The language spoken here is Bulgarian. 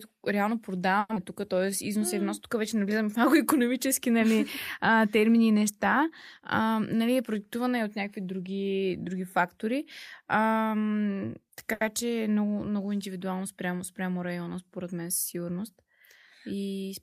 реално продаваме тук, т.е. износ и внос, тук вече навлизаме в малко економически нали, а, термини и неща, а, нали, е продиктувана и от някакви други, други фактори. А, така че е много, много индивидуално спрямо, спрямо района, според мен, със сигурност. И